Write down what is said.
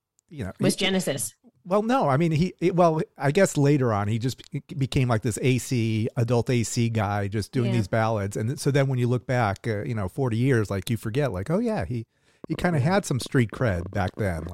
you know, was Genesis. Well, no, I mean he. well, I guess later on he just became like this AC adult AC guy, just doing yeah. these ballads. And so then when you look back, uh, you know, forty years, like you forget, like oh yeah, he he kind of had some street cred back then.